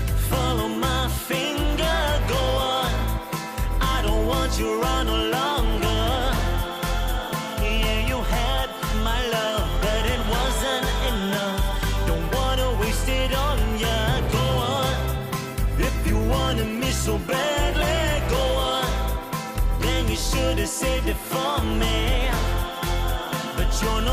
so bad, let go on. Then you should've saved it for me.